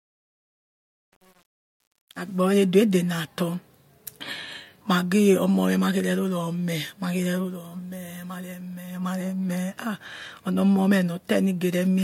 me eyor eyor ekerowa agoresu edenator ha menagu omomeh makhere rurome rurome rurome maremeh maremeh ha oni omomeh na ote nigere mie